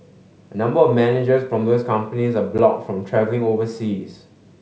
a number of managers from those companies are blocked from travelling overseas